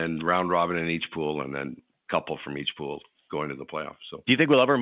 then round robin in each pool, and then couple from each pool going to the playoffs. So, do you think we'll ever